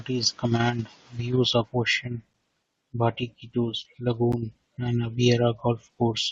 command views of the ocean, Batiquitos Lagoon, and Aviara golf course.